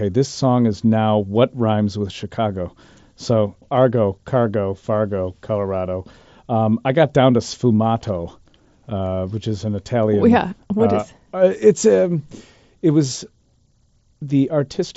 this song is now what rhymes with Chicago. So Argo, Cargo, Fargo, Colorado. Um, I got down to sfumato, uh, which is an Italian. yeah, what uh, is? Uh, it's um, it was the artistic